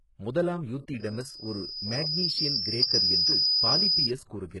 முதலாம் யூத்திடெமஸ் ஒரு மேக்னீசியன் கிரேக்கர் என்று பாலிபியஸ் கூறுகிறார்.